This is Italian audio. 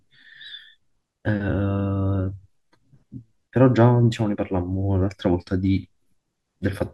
Eh, però già diciamo, ne parlammo l'altra volta di- del fatto